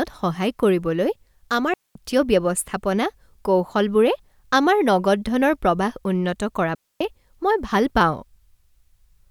সহায় কৰিবলৈ আমাৰ বিত্তীয় ব্যৱস্থাপনা কৌশলবোৰে আমাৰ নগদ ধনৰ প্ৰৱাহ উন্নত কৰা বাবে মই ভাল পাওঁ।